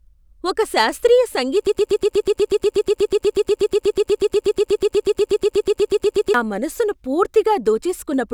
ఒక శాస్త్రీయ సంగీత నా మనసును పూర్తిగా దోచేసుకున్నప్పుడు